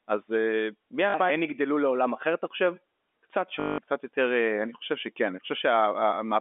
אז אה, אה, מי 2000 הם יגדלו לעולם אחר אתה חושב? קצת שונה, קצת יותר, אה, אני חושב שכן, אני חושב שהמהפכה